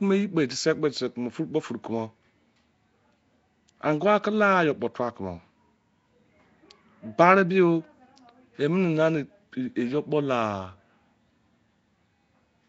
keme ye kpo edese kpo dese komo furu kpo furu komo ongu kela yo kpo tuwa komo bare be emu na ne iye kpo la